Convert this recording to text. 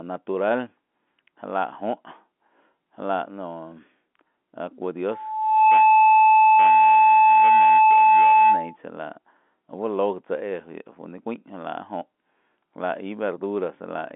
natural jáh la joh jáh lá noh áh cuo dios záh, záh noh li nein tsáh yía li nein tsá já lah aúh ló gi tsá éh fu ní cuáin já lah áh jóh jáh láh aig verduras já lá